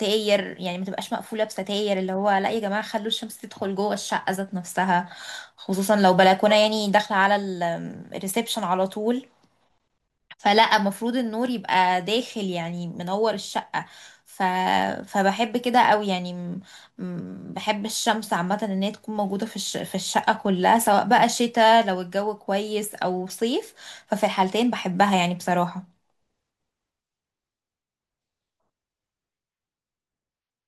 ستاير يعني ما تبقاش مقفوله بستاير اللي هو لا يا جماعه خلوا الشمس تدخل جوه الشقه ذات نفسها خصوصا لو بلكونه يعني داخله على الريسبشن على طول فلا المفروض النور يبقى داخل يعني منور الشقة ف... فبحب كده قوي يعني م... م- بحب الشمس عامة ان هي تكون موجودة في الش... في الشقة كلها سواء بقى شتاء لو الجو كويس او صيف ففي الحالتين بحبها يعني بصراحة